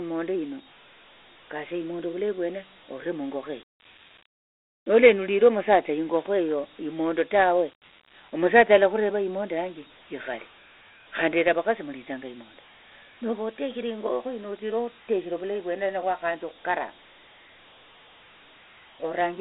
imondo kasia imondo ovulayi vwene ore mungokho eyo nolenulira omusatsa ingokho eyo imondo tawe omusatsa alakhureva imondo yanje ikhale khandi lero avakhasi mulitsanga imondo nova noteshere ingokho yino otsire oteshere ovulayi vwene wakhanza okhukaranga oranjire